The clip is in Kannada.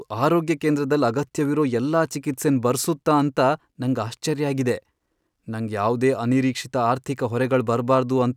ಆರೋಗ್ಯ ಕೇಂದ್ರದಲ್ ಅಗತ್ಯವಿರೋ ಎಲ್ಲಾ ಚಿಕಿತ್ಸೆನ್ ಬರ್ಸುತ್ತ ಅಂತ ನಂಗ್ ಆಶ್ಚರ್ಯ ಆಗಿದೆ. ನಂಗ್ ಯಾವ್ದೇ ಅನಿರೀಕ್ಷಿತ ಆರ್ಥಿಕ ಹೊರೆಗಳ್ ಬರ್ಬಾರ್ದು ಅಂತ